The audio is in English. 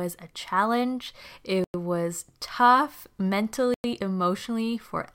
was a challenge. It was tough mentally, emotionally for